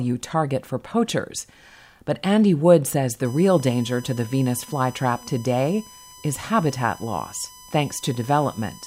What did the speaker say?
target for poachers. But Andy Wood says the real danger to the Venus flytrap today is habitat loss, thanks to development.